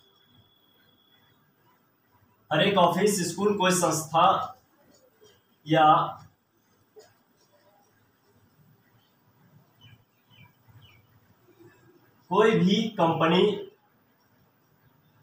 हरेक office school कोई संस्था या कोई भी कंपनी